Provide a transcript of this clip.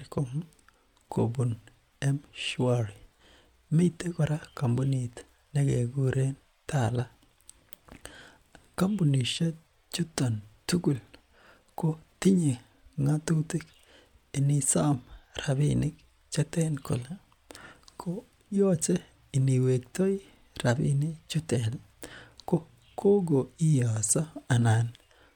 kobun mshwari miten kora kompunit nekekuren tala kompunishechuton tugul kotinye ngotutik inisom rapinik cheten kole ko yoche iniwektoi rapinik cheteri kokoiso anan